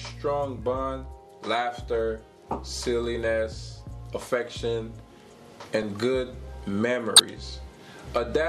strong bond, laughter, silliness, affection, and good memories. A dad